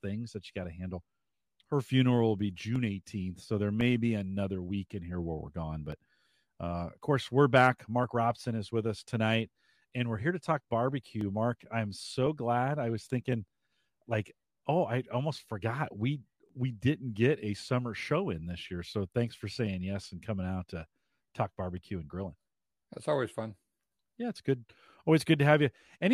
things that you got to handle. Her funeral will be June 18th, so there may be another week in here where we're gone. But uh, of course, we're back. Mark Robson is with us tonight, and we're here to talk barbecue. Mark, I'm so glad. I was thinking, like, oh, I almost forgot we we didn't get a summer show in this year. So thanks for saying yes and coming out to talk barbecue and grilling. That's always fun. Yeah, it's good. Always good to have you.